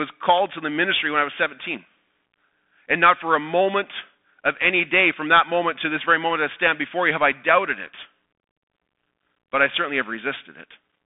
was called to the ministry when I was 17. And not for a moment of any day from that moment to this very moment I stand before you have I doubted it. But I certainly have resisted it